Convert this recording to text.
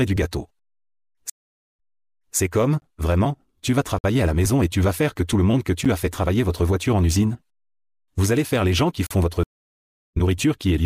du gâteau. C'est comme, vraiment, tu vas travailler à la maison et tu vas faire que tout le monde que tu as fait travailler votre voiture en usine Vous allez faire les gens qui font votre nourriture qui est